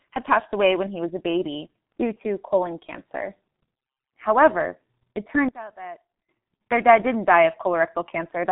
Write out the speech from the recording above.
had passed away when he was a baby due to colon cancer. However, it turns out that their dad didn't die of colorectal cancer,